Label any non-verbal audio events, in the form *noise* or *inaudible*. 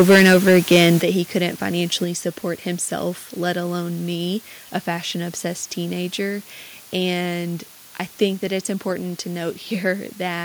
over and over again that he couldn't financially support himself, let alone me, a fashion obsessed teenager. And I think that it's important to note *laughs* here that